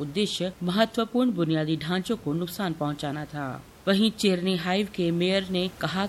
उद्देश्य महत्वपूर्ण बुनियादी ढांचों को नुकसान पहुंचाना था वहीं चेरनी हाइव के मेयर ने कहा